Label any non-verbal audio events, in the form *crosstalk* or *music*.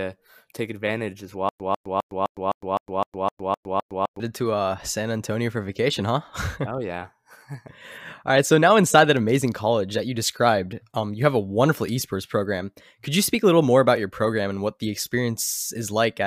to take advantage as well. headed to uh, San Antonio for vacation, huh? *laughs* oh yeah. All right, so now inside that amazing college that you described, um, you have a wonderful esports program. Could you speak a little more about your program and what the experience is like